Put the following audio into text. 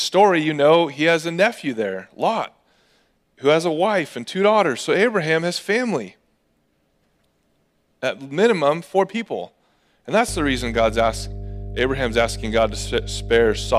story, you know he has a nephew there, Lot, who has a wife and two daughters. So Abraham has family. At minimum, four people. And that's the reason God's asking. Abraham's asking God to spare Sodom